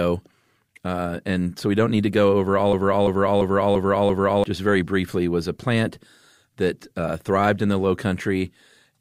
uh, and so we don't need to go over all just very briefly, was a plant that uh, thrived in the Low Country,